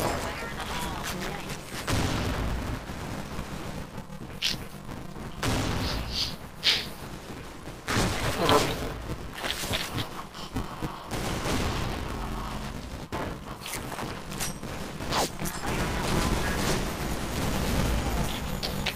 Nice. Above me.